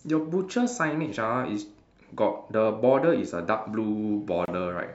your butcher signage ah is got the border is a dark blue border right